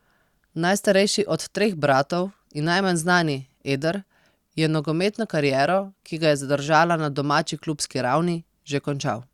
Najstarejši od treh bratov in najmanj znani, Eder, je nogometno kariero, ki ga je zadržala na domači klubski ravni, že končal.